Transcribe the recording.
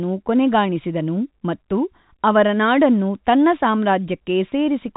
ಕೊನೆಗಾಣಿಸಿದನು ಮತ್ತು ಅವರ ನಾಡನ್ನು ತನ್ನ ಸಾಮ್ರಾಜ್ಯಕ್ಕೆ ಸೇರಿಸಿಕೊಂಡನು.